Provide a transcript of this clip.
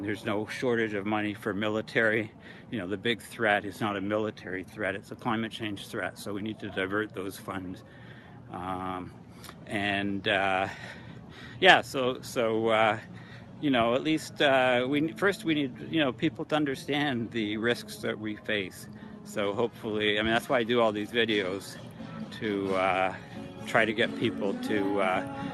there's no shortage of money for military. You know, the big threat is not a military threat, it's a climate change threat. So we need to divert those funds. Um, and uh, yeah, so, so uh, you know, at least uh, we first we need, you know, people to understand the risks that we face. So hopefully, I mean, that's why I do all these videos to uh, try to get people to uh,